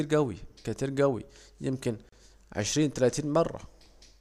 جوي كتير جوي، يمكن عشرين تلاتين مرة